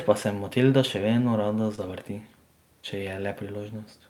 pa se Matilda še vedno rada zavrti, če je le priložnost.